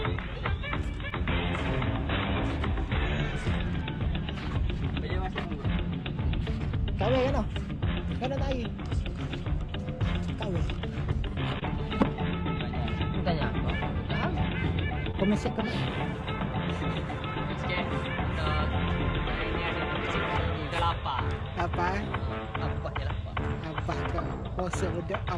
Kau ada kena? Kau ada? apa? Kau mesej kau? Sikit. Kau ada puasa udah